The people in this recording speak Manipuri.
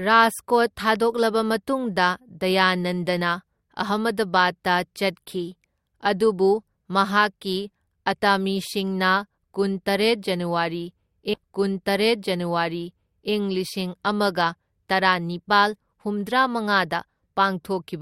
ꯔꯥꯖꯀꯣꯠ ꯊꯥꯗꯣꯛꯂꯕ ꯃꯇꯨꯡꯗ ꯗꯌꯥꯅꯟꯗꯅ ꯑꯍꯃꯗꯕꯥꯗꯇ ꯆꯠꯈꯤ, ꯑꯗꯨꯕꯨ ꯃꯍꯥꯛꯀꯤ ꯑꯇꯥꯃꯤꯁꯤꯡꯅ ꯀꯨꯟꯇꯔꯦꯠ ꯖꯅꯋꯥꯔꯤ, ꯢꯪ ꯂꯤꯁꯤꯡ ꯑꯃꯒ ꯇꯔꯥꯅꯤꯄꯥꯜ ꯍꯨꯝꯗ꯭ꯔꯥꯃꯉꯥꯗ ꯄꯥꯡꯊꯣꯛꯈꯤꯕ